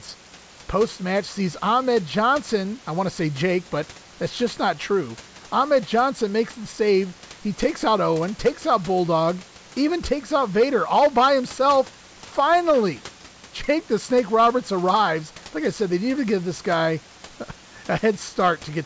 Post match sees Ahmed Johnson, I want to say Jake, but that's just not true, Ahmed Johnson makes the save. He takes out Owen, takes out Bulldog, even takes out Vader all by himself. Finally, Jake the Snake Roberts arrives. Like I said, they need to give this guy a head start to get